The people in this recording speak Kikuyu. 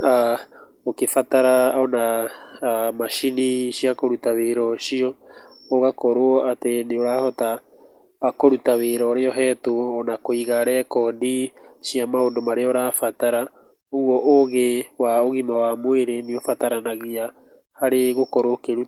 ũkĩbatara nginya macini cia kũruta wĩra ũcio, ũgakorwo atĩ nĩũrahota kũruta wĩra ũrĩa ũhetwo ona kũiga rekondi cia maũndũ marĩa ũrabatara. Ũguo ũgĩ wa ũgima wa mwĩrĩ nĩ ũbataranagia harĩ gũkorwo ũkĩruta